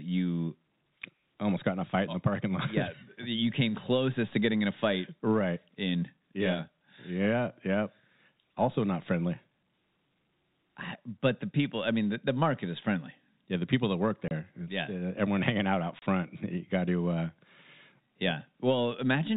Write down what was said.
you almost got in a fight in the parking lot. yeah, you came closest to getting in a fight. Right. In yeah, yeah, yeah. yeah. Also not friendly. but the people, I mean, the, the, market is friendly. Yeah, the people that work there. yeah, uh, everyone hanging out out front. You got to. Uh, yeah. Well, imagine